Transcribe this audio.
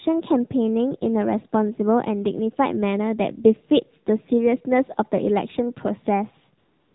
campaigning in a responsible and dignified manner that befits the seriousness of the election process